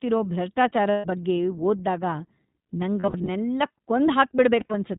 ಭ್ರಷ್ಟಾಚಾರದ್ ಬಗ್ಗೆ ಓದ್ದಾ‌ಗ ನಂಗವ್ರ್‌ನೆಲ್ಲ ಕೊಂದ್‌ ಹಾಕ್ಬಿಡ್ಬೇಕು ಅನ್ಸತ್ತೆ.